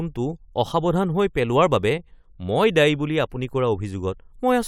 ফোনটো অসাৱধান হৈ পেলোৱাৰ বাবে মই দায়ী বুলি আপুনি কৰা অভিযোগত মই